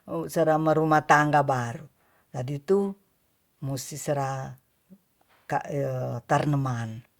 sera berumatangga baru jadi tu musisera tarneman